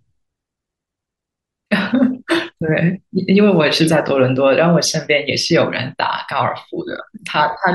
对，因因为我也是在多伦多，然后我身边也是有人打高尔夫的，他他